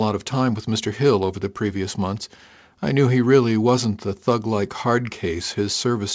lot of time with Mr. Hill over the previous months, I knew he really wasn't the thug like hard case his service